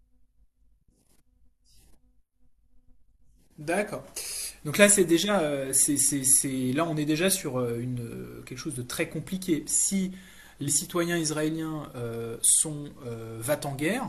D'accord. Donc là, c'est déjà, euh, c'est, c'est- c'est- là, on est déjà sur euh, une, euh, quelque chose de très compliqué. Si les citoyens israéliens euh, sont euh, va-t-en-guerre